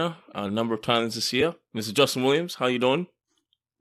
a number of times this year. Mr. Justin Williams, how you doing?